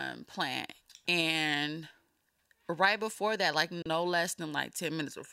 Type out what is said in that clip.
plant. And right before that, like no less than like ten minutes before